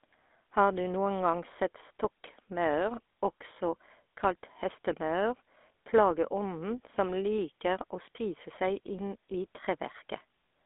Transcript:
Har du noen gang sett stokkmaur, også kalt hestemaur, plageånden som liker å spise seg inn i treverket?